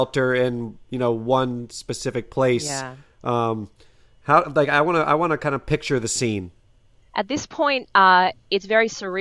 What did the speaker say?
shelter in you know one specific place? Yeah. Um, how like I want to I want to kind of picture the scene. At this point, uh, it's very surreal